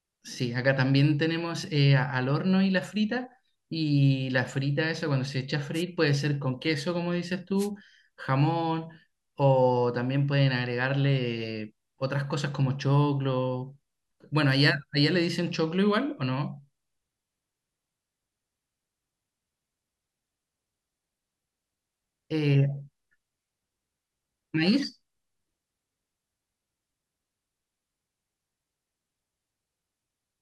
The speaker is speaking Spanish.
Sí, acá también tenemos eh, a- al horno y la frita. Y la frita, eso cuando se echa a freír, puede ser con queso, como dices tú, jamón, o también pueden agregarle otras cosas como choclo. Bueno, allá, allá le dicen choclo igual, ¿o no? Eh, maíz,